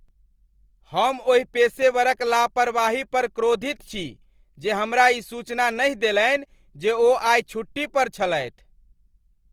हम ओहि पेशेवरक लापरवाही पर क्रोधित छी जे हमरा ई सूचना नहि देलनि जे ओ आइ छुट्टी पर छलथि।